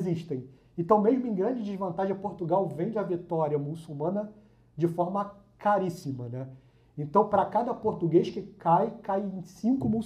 existem. Então, mesmo em grande desvantagem, Portugal vende a vitória muçulmana de forma caríssima, né? Então, para cada português que cai, cai em cinco